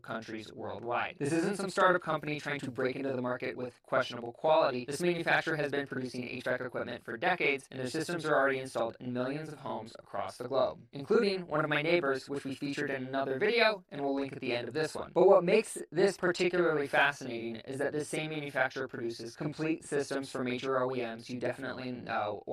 countries worldwide. This isn't some startup company trying to break into the market with questionable quality. This manufacturer has been producing HVAC equipment for decades, and their systems are already installed in millions of homes across the globe, including one of my neighbors, which we featured in another video and we'll link at the end of this one. But what makes this particularly fascinating is that this same manufacturer produces complete complete systems for major OEMs you definitely know or